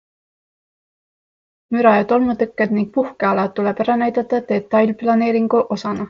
Rohealad, looduslikud müra- ja tolmutõkked ning puhkealad tuleb ära näidata detailplaneeringu osana.